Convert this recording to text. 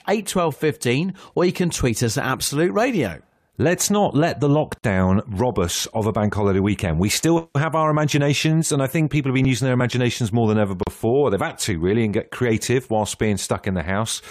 81215, or you can tweet us at Absolute Radio. Let's not let the lockdown rob us of a bank holiday weekend. We still have our imaginations, and I think people have been using their imaginations more than ever before. They've had to really and get creative whilst being stuck in the house.